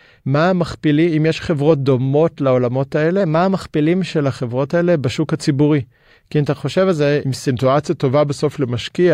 מה המכפילים, אם יש חברות דומות לעולמות האלה, מה המכפילים של החברות האלה בשוק הציבורי? כי אם אתה חושב על זה, אם סיטואציה טובה בסוף למשקיע,